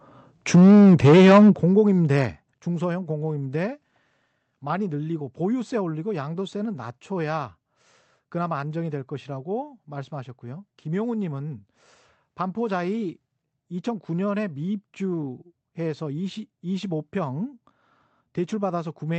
중대형 공공임대, 중소형 공공임대 많이 늘리고 보유세 올리고 양도세는 낮춰야 그나마 안정이 될 것이라고 말씀하셨고요. 김용우님은 반포자이 2009년에 미입주해서 20, 25평 대출받아서